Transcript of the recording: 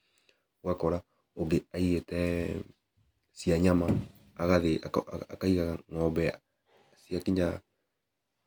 ũgakora ũngĩ aigĩte cia nyama agathiĩ akaiga ng'ombe cia kinya